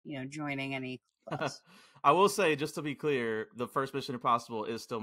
you know, joining any clubs. I will say, just to be clear, the first Mission Impossible is still